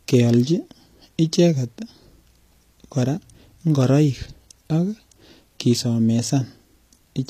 kealchi icheket kora ngoroik anan kisomesan